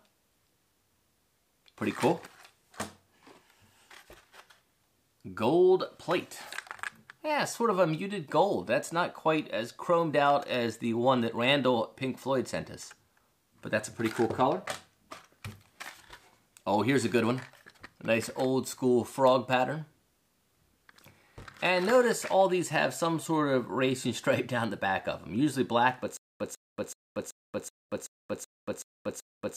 Pretty cool. Gold plate. Yeah, sort of a muted gold. That's not quite as chromed out as the one that Randall Pink Floyd sent us. But that's a pretty cool color. Oh, here's a good one. A nice old school frog pattern. And notice all these have some sort of racing stripe down the back of them. Usually black, but